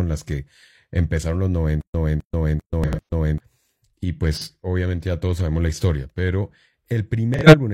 las que empezaron los 90 Y pues obviamente ya todos sabemos la historia. Pero el primer álbum